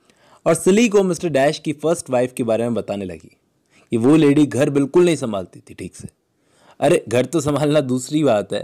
और सली को mister dash की फ़र्स्ट वाइफ के बारे में बताने लगी कि वो लेडी घर बिल्कुल नहीं संभालती थी ठीक से अरे घर तो संभालना दूसरी बात है